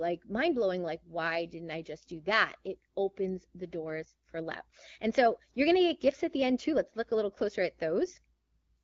like mind-blowing like why didn't i just do that it opens the doors for love. and so you're going to get gifts at the end too let's look a little closer at those